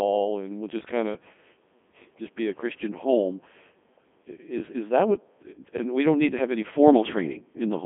wall, and we'll just kind of just be a Christian home." Is is that what? And we don't need to have any formal training in the